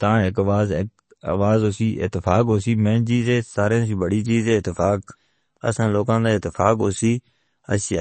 تاں ایک آواز ایک اتفاق ہونسی۔ مہنجی سے سارے بڑی چیز ہے اتفاق۔ اساں لوکاں دا اتفاق ہونسی، اساں